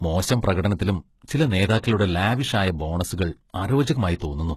മോശം പ്രകടനത്തിലും ചില നേതാക്കളുടെ ലാവിഷ് ആയ ബോണസുകൾ അരോചകമായി തോന്നുന്നു.